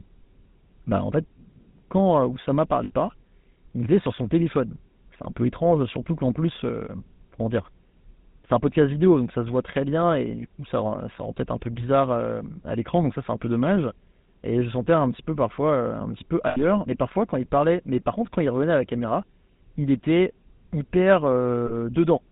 bah en fait, quand euh, Oussama parlait pas, il était sur son téléphone. C'est un peu étrange, surtout qu'en plus, comment dire, c'est un podcast vidéo, donc ça se voit très bien et du coup ça, ça rend peut-être un peu bizarre à l'écran, donc ça c'est un peu dommage. Et je sentais un petit peu parfois, euh, un petit peu ailleurs. Mais parfois, quand il parlait, mais par contre, quand il revenait à la caméra, il était hyper euh, dedans.